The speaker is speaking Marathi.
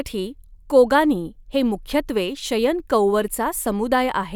कोगानी हे मुख्यत्वे शयनकौअरचा समुदाय आहे.